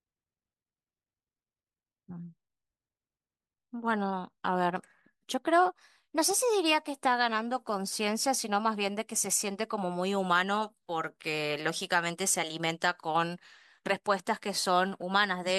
Mm. Bueno, a ver, yo creo, no sé si diría que está ganando conciencia, sino más bien de que se siente como muy humano porque lógicamente se alimenta con respuestas que son humanas. De